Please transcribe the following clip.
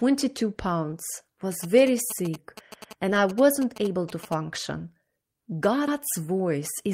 22 pounds, was very sick, and I wasn't able to function. God's voice